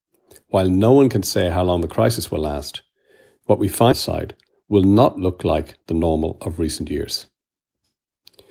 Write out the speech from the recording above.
While no one can say how long the crisis will last, what we find side will not look like the normal of recent years.